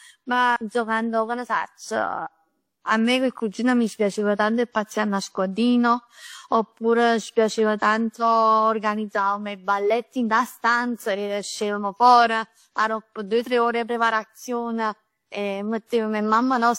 Ma giocando, che ne sacc, a me cu 'e cugin meje ci piaceva tanto 'e pazzià a nascondino, oppure ci piacev tanto organizzà 'e balletti dint 'a stanz e ascevem for aropp due tre ore 'e preparazione e mettevem 'e mamme noste